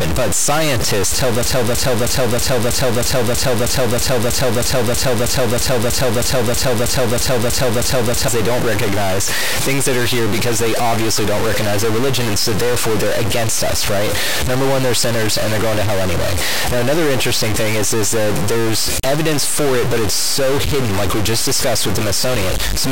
but scientists tell them they don't recognize things that are here because they obviously don't recognize their religion, and so therefore they're against us, right? Number one, they're sinners and they're going to hell anyway. Now, another interesting thing is is that there's evidence for it, but it's so hidden, like we just discussed with the Smithsonian. Smithsonian